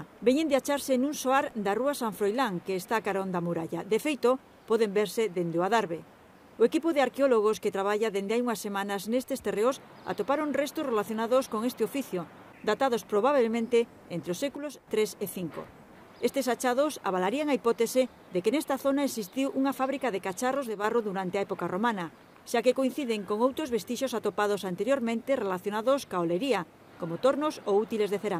Veñen de acharse nun soar da rúa San Froilán, que está a carón da muralla. De feito, poden verse dende o Adarve. O equipo de arqueólogos que traballa dende hai unhas semanas nestes terreos atoparon restos relacionados con este oficio, datados probablemente entre os séculos 3 e 5. Estes achados avalarían a hipótese de que nesta zona existiu unha fábrica de cacharros de barro durante a época romana, xa que coinciden con outros vestixios atopados anteriormente relacionados ca olería, como tornos o útiles de